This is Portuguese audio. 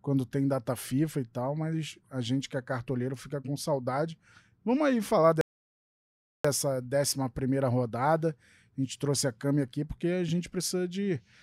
quando tem data FIFA e tal, mas a gente que é cartoleiro fica com saudade. Vamos aí falar dessa 11 primeira rodada. A gente trouxe a Cami aqui porque a gente precisa de,